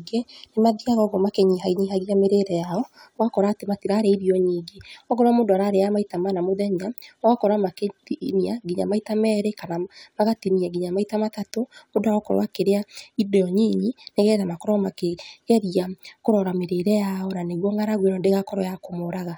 nĩmathiaga ũguo makĩnyihanyihagia mĩrĩre yao, ũgakora atĩ matirarĩa irio nyingĩ. Okorwo mũndũ ararĩaga maita mana mũthenya, ũgakora makĩtinia nginya maita merĩ kana magatinia nginya maita matatũ, mũndũ agakorwo akĩrĩa indo nyinyi, nĩgetha makorwo makĩgeria kũrora mĩrĩre yao, nanĩguo ng’aragu ĩno ndĩgakorwo ya kũmoraga.